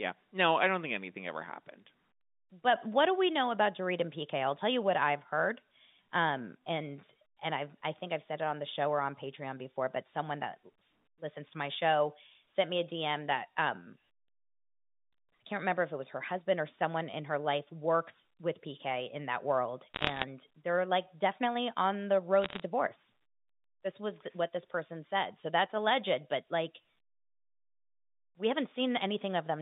yeah. No, I don't think anything ever happened. But what do we know about Jared and PK? I'll tell you what I've heard. Um, and and I I think I've said it on the show or on Patreon before, but someone that listens to my show sent me a DM that um I can't remember if it was her husband or someone in her life works with PK in that world and they're like definitely on the road to divorce. This was th- what this person said. So that's alleged, but like we haven't seen anything of them